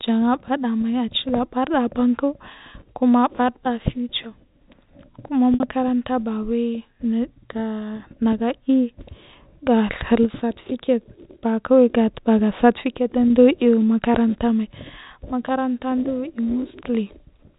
jangu abada mai niyu chugabana banku kuma abarda future kuma makaranta bawal nuraga nagu ayiyi gara hur certificate bakawal gutabari certificatu du vuri mul makaranta mai makaranta mduvuri mostly